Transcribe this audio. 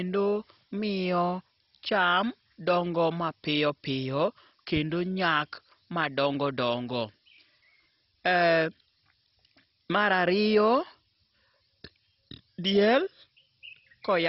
kendo miyo cham dongo mapiyo piyo kendo nyak madongo dongo. Mar ariyo, diel